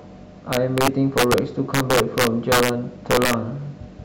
I am waiting for Rex to come back from Jalan Telang